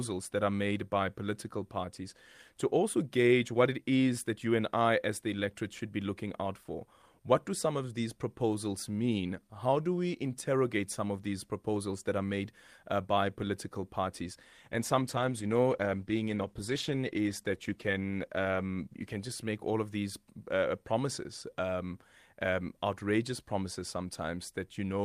that are made by political parties to also gauge what it is that you and I as the electorate should be looking out for. What do some of these proposals mean? How do we interrogate some of these proposals that are made uh, by political parties? And sometimes, you know, um, being in opposition is that you can um, you can just make all of these uh, promises. Um, um outrageous promises sometimes that you know